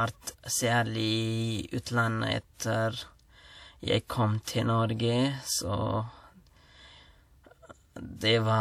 vært særlig i utlandet etter jeg kom til Norge, så det